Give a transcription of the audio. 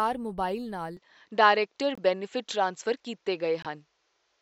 Mobile ਨਾਲ director benefit transfer ਕੀਤੇ ਗਏ ਹਨ।